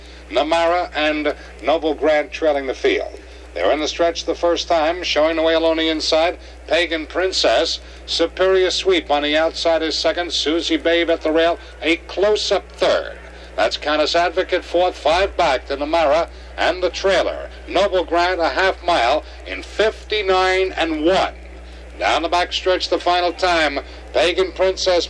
Namara and Noble Grant trailing the field. They are in the stretch the first time, showing the way alone inside. Pagan Princess. Superior sweep on the outside is second. Susie Babe at the rail. A close up third. That's Countess Advocate fourth, five back to Namara and the trailer. Noble Grant a half mile in 59 and 1. Down the backstretch, the final time. Pagan Princess